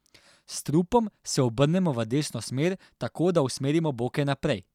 S trupom se obrnemo v desno smer, tako da usmerimo boke naprej.